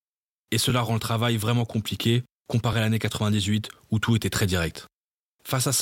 et cela rend le travail vraiment compliqué, comparé à l'année 98, où tout était très direct. Face à